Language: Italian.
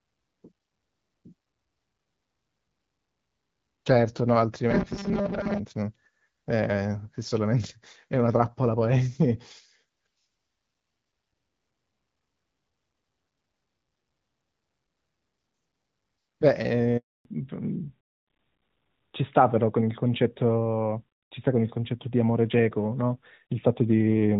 Certo, no, altrimenti se no veramente non- eh, se solamente è una trappola poi. Beh, eh, p- ci sta però con il concetto, ci sta con il concetto di amore cieco, no? Il fatto di